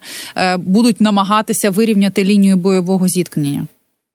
будуть намагатися вирівняти лінію бойового зіткнення.